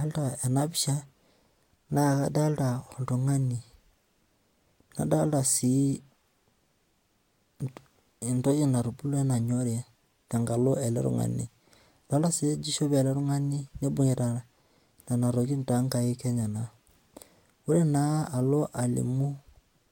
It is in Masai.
enapisha, na kadalta oltung'ani. Kadalta si entoki natubulua nanyori tenkalo ele tung'ani. Adolta si ajo ishope ele tung'ani nibung'ita nena tokiting tonkaik enyanak. Ore naa alo alimu